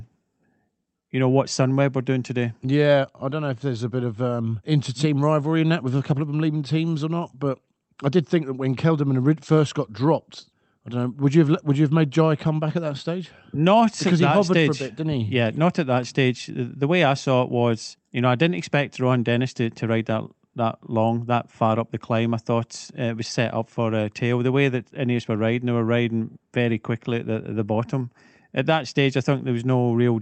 You know what Sunweb are doing today? Yeah, I don't know if there's a bit of um, inter-team rivalry in that with a couple of them leaving teams or not, but I did think that when Kelderman first got dropped, I don't know. Would you have would you have made Jai come back at that stage? Not because he hovered stage. for a bit, didn't he? Yeah, not at that stage. The way I saw it was you know, I didn't expect Rohan Dennis to, to ride that that long, that far up the climb. I thought uh, it was set up for a Tao. The way that Ineos were riding, they were riding very quickly at the, at the bottom. At that stage, I think there was no real